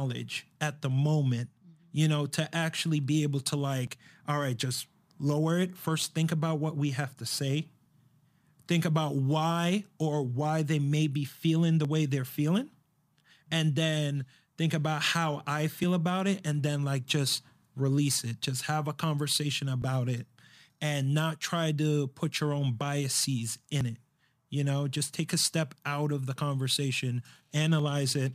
knowledge at the moment, you know, to actually be able to like, all right, just lower it. First, think about what we have to say think about why or why they may be feeling the way they're feeling and then think about how i feel about it and then like just release it just have a conversation about it and not try to put your own biases in it you know just take a step out of the conversation analyze it